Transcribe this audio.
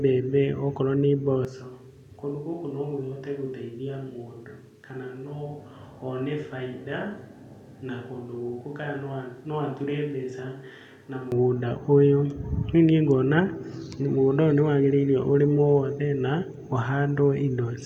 mbembe, okorwo nĩ mboco, kũndũ gũkũ no kũhote gũteithia mũndũ. Kana no one baita na kũndũ gũkũ kana no ature mbeca na mũgũnda ũyũ. Rĩu niĩ ngona mũgũnda ũyũ nĩ waagĩrĩi ũrĩmwo wothe na ũhandwo indo.